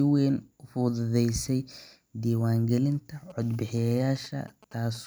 fududese dibaan galinta cod bixiyasha,